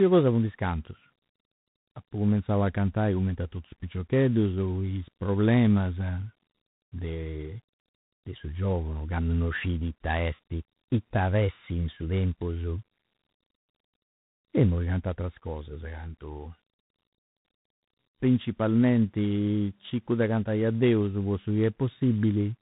cosa funt is cantus, apu cumenzau a cantai cumenti a totus is piciocheddus, is problemas de su giovunu candu non si scidi ita est, ita at essiri in su tempus, e imui cantu ateras cosa, cantu, principalmenti, circu de cantai a deus po su chi est possibili